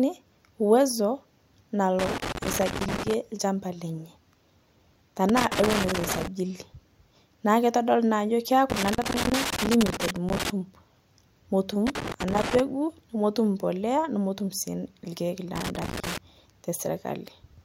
uwezo nalo aisajiliyee lshampa lenyee tanaa ewon etu eisajili naaku keitodoluu naa ajo keaku naa ale tungani limited motum ana peguu nomotum mpolea nomotum sii lkeek lendakii tesirkalii.